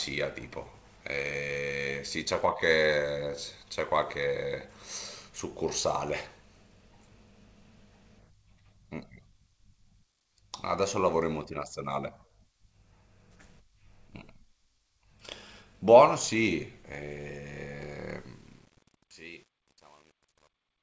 tipo. E sì, c'è qualche, c'è qualche succursale. Mm. Adesso lavoro in multinazionale. Buono sì, ehm, sì, diciamo non mi posso lamentare, no,